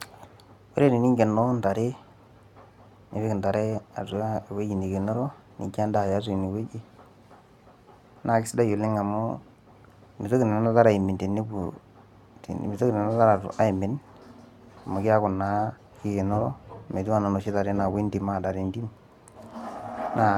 ore teninkenoo ntare, nipik ewueji neikenoro, nincho edaa teine wueji, naa kisidai oleng amu meitoki nena tare aimin tenepuo, mitoki nena tare aapuo aimin, amu keeku naa kikenoro, metiu anaa inoshi tare naapuo entim aanang' entim, naa